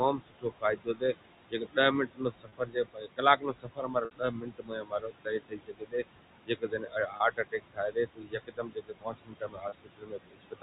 تمام سوٹھو فائدو ڈے جیکڈینہں ڈہ منٹ جے کلاک نو سفر ڈاہ منٹ میں طئی تھائے شگھے جے ہارٹ اٹیک تھے تو یکدم پانس منٹاں میں اسپتالاں